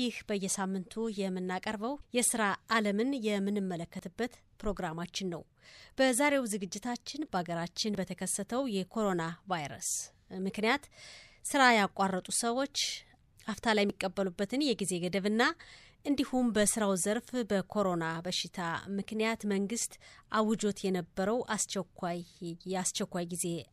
ይህ በየሳምንቱ የምናቀርበው የስራ ዓለምን የምንመለከትበት ፕሮግራማችን ነው። በዛሬው ዝግጅታችን በሀገራችን በተከሰተው የኮሮና ቫይረስ ምክንያት ስራ ያቋረጡ ሰዎች አፍታ ላይ የሚቀበሉበትን የጊዜ ገደብና እንዲሁም በስራው ዘርፍ በኮሮና በሽታ ምክንያት መንግስት አውጆት የነበረው አስቸኳይ የአስቸኳይ ጊዜ